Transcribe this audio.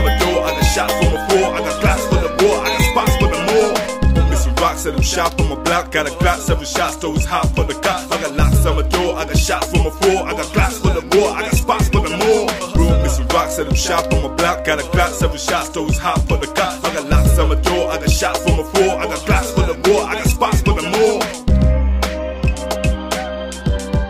shop on my block. Got a Glock, several shots, though it's hot for the cops. I got locks on my door, I got shots from a four. I got Glocks for the war, I got spots for the more. Room missing rocks, set them from on my block. Got a Glock, several shots, though it's hot for the cops. I got locks on my door, I got shots from a four. I got Glocks